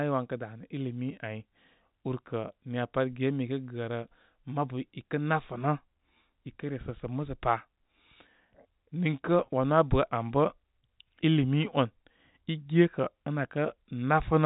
may wan kə danə ilimi ay úr kə niya pat ga ən mi kə gərə, mabu ikə nafənə. ikə resə sə musəpa. Niŋkə wanu aa bə an lə ilinu on. Igekə ən aa nafənə